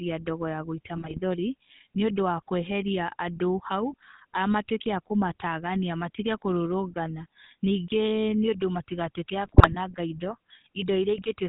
ndogo ya gũita maithori nĩ ũndũ wa kweheria andũ hau, matwĩke a kũmatagania matige kũrũrũngana. Ningĩ nĩ ũndũ matigatwĩke a kwananga indo, indo iria ingĩtwĩka